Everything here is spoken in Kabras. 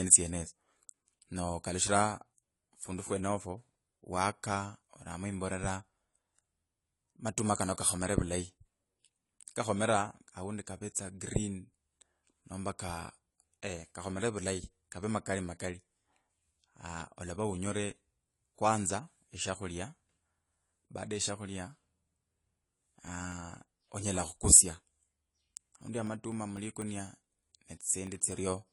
tsenetsyo noo kalushilaa fundu fwonofo waka oramo imbolera matuma kenako kakhomela vulayi, nikakhomela aundi kavetsa green nombe kaa kakhomela vulayi kave malali olava unyole kwnza eshakhulya baada ya eshakhulya aaa onyole khukusya aundi matuma mulikania tsisendi tsirio.